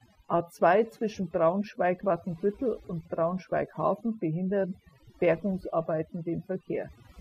A-zwei, zwischen Braunschweig-Watenbüttel und Braunschweig-Hafen behindern Bergungsarbeiten den Verkehr.